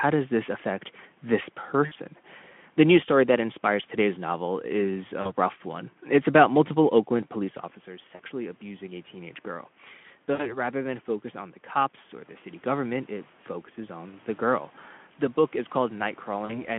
does this affect this person? The news story that inspires today's novel is a rough one. It's about multiple Oakland police officers sexually abusing a teenage girl. But rather than focus on the cops or the city government, it focuses on the girl. The book is called Nightcrawling, and